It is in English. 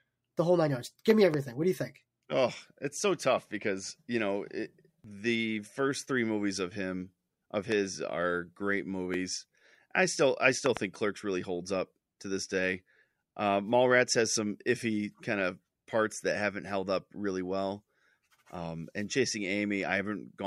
The whole nine yards. Give me everything. What do you think? Oh, it's so tough because, you know, it, the first three movies of him of his are great movies. I still I still think Clerks really holds up to this day. Uh, Mallrats has some iffy kind of parts that haven't held up really well. Um, and Chasing Amy, I haven't